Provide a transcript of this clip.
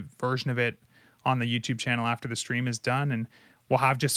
version of it on the YouTube channel after the stream is done. And we'll have just